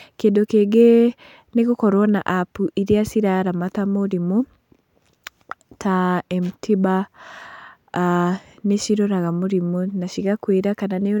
kĩndũ kĩngĩ nĩ gũkorwo na apu iria ciraramata mũrimũ, ta M-tiba aah nĩ ciroraga mũrimũ na cigakwĩra kana nĩ